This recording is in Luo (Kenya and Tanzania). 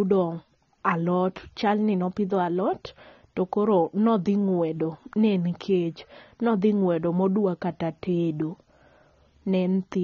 oyudo alot chal ni ne opidho alot to koro ne odhi ne en kech ne odhi ngwedo ma onyalo keto tedo ne nyithindo